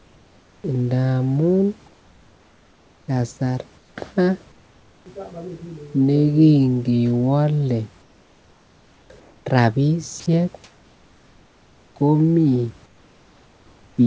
ndamun kasarta nekikewole rabishek komii